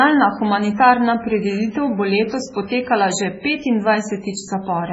humanitarna prireditev bo letos potekala že petindvajsetič zapored.